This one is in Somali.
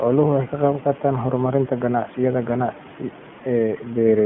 Xooluhu waxay ka qaybqaataan horumarinta ganacsiyada ganacsi ee beeralayda.